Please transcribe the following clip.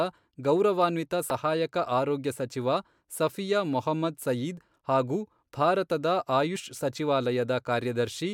ಗೌರವಾನ್ವಿತ ಸಹಾಯಕ ಆರೋಗ್ಯ ಸಚಿವ ಸಫಿಯಾ ಮೊಹಮ್ಮದ್ ಸಯೀದ್ ಹಾಗೂ ಭಾರತದ ಆಯುಷ್ ಸಚಿವಾಲಯದ ಕಾರ್ಯದರ್ಶಿ